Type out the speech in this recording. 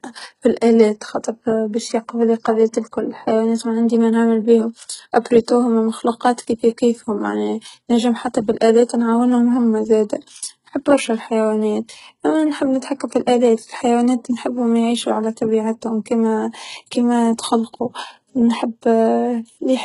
بالحيوانات هذي قدرة غريبة وراح أرجعها لنفسي، لكن التحكم بالآلات أصلا ال-الإنسان عموما إحنا البشرة بنتحكم بالآلات يعني ما في شي جديد إحنا نتحكم فيها